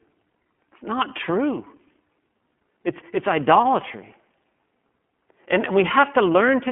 It's not true, it's, it's idolatry. And we have to learn to